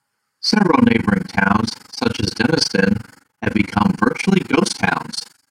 Several neighbouring towns, such as Denniston, have become virtually ghost towns.